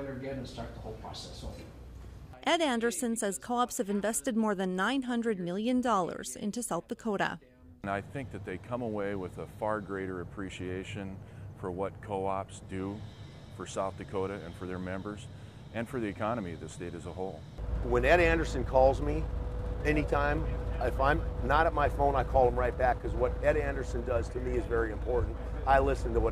again and start the whole process over. Ed Anderson says co ops have invested more than $900 million into South Dakota. And I think that they come away with a far greater appreciation for what co ops do for South Dakota and for their members and for the economy of the state as a whole. When Ed Anderson calls me anytime if I'm not at my phone, I call him right back because what Ed Anderson does to me is very important. I listen to what